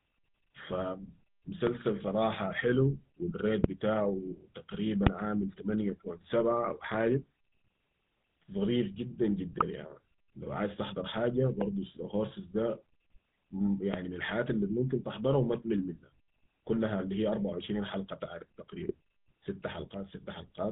فمسلسل صراحه حلو والريت بتاعه تقريبا عامل 8.7 او حاجه ظريف جدا جدا يعني لو عايز تحضر حاجه برضه سلو هورسز ده م- يعني من الحاجات اللي ممكن تحضرها وما تمل منها كلها اللي هي 24 حلقة تعرف تقريبا ست حلقات ست حلقات